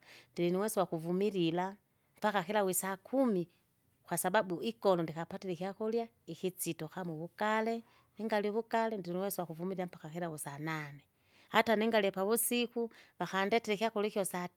ndinuweso uvakuvumilila, mpaka kilawu isakumi. Kwasababu ikolo ndikapatire ikyakurya, ikisito kama uvugale, ningalye uvugale! ndinu uweso wakuvumilia mpaka mpaka kilawu sanane. Hata ningalya pavusiku, vakandetere ikyakura ikyo satisa